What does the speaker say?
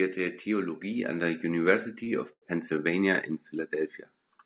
studierte Theologie an der University of Pennsylvania in Philadelphia.